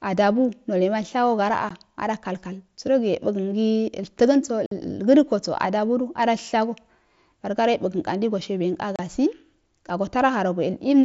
a dabu nole malshaga garra a adn kalkal sara yebagangi altaganso au gadaken sodu a daldabu adalshago bargado yebuga ngo shibuye nka gabi araharogoe emda